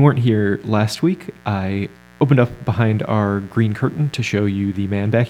weren't here last week, I opened up behind our green curtain to show you the man back